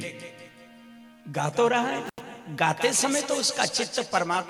गा तो रहा है ना गाते समय तो उसका चित्त परमात्मा